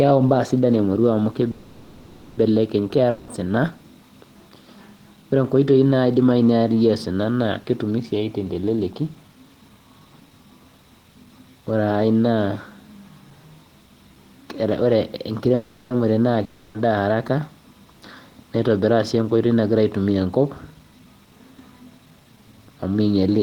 keyau mbaa sidan agoru amu kerraa osina ore nkoitoi naidamuyu nearikie osina naa ketumi siaitin te leleki ore enkae naa enkiremore naa endaa haraka neitobiraa sii enkoitoi nagirae aitumia enkop amu meinyali